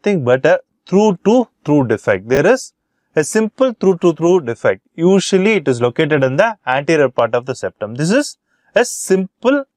nothing but a through to through defect. There is a simple through to through defect. Usually it is located in the anterior part of the septum. This is a simple